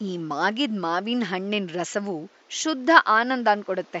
ಈ ಮಾಗಿದ್ ಮಾವಿನ್ ಹಣ್ಣಿನ್ ರಸವು ಶುದ್ಧ ಆನಂದನ್ ಕೊಡುತ್ತೆ.